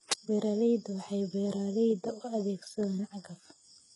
Beeraleydu waxay beeraleyda u adeegsadaan cagaf.